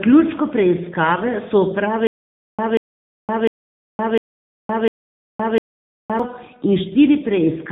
zaključku preiskave so opravili in štiri preiskave